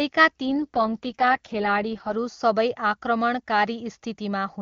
तिन पङ्क्तिका खेलाडीहरू सबै आक्रमणकारी स्थितिमा